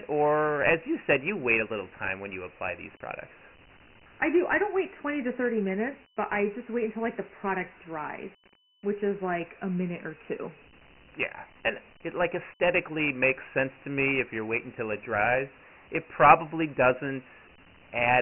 or as you said, you wait a little time when you apply these products. I do. I don't wait 20 to 30 minutes, but I just wait until like the product dries, which is like a minute or two. Yeah. And it like aesthetically makes sense to me if you're waiting till it dries. It probably doesn't add